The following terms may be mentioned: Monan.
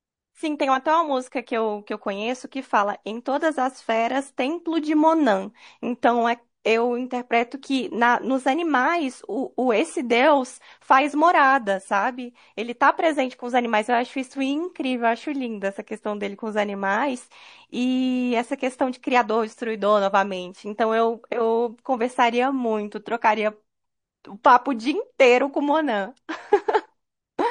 Sim, tem até uma música que eu, que eu conheço que fala Em todas as feras, templo de Monan. Então, é, eu interpreto que na, nos animais, o, o esse Deus faz morada, sabe? Ele tá presente com os animais. Eu acho isso incrível, eu acho linda essa questão dele com os animais e essa questão de criador, destruidor novamente. Então, eu, eu conversaria muito, trocaria o papo o dia inteiro com Monan.